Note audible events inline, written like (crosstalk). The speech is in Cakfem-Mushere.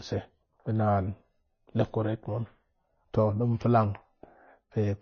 se ɓe naan le kuret mun ngun (hesitation) to nimu plang